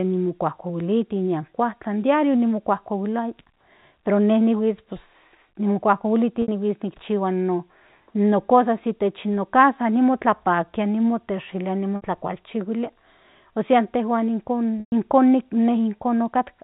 ni kuajkuahualiti nia kuaajtlan diario mo no kuajtlahueliaian pero ine nihuits nikuajkuahueliti nikinchihua no cosas itech no casa onitlapakia onimoteshilia motlakualchihuilia ósea intejuan ijkon ne okatka.